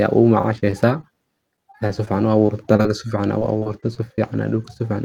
aya ugu macasheysa hadii safican uu aburtiit daalaga safican aa aburtit dulka safican